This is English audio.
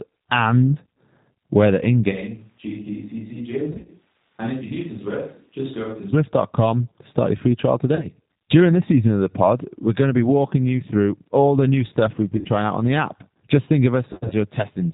and wear the in game GTCC jersey. And if you're new to Zwift, just go to Zwift.com to start your free trial today. During this season of the pod, we're going to be walking you through all the new stuff we've been trying out on the app. Just think of us as your testing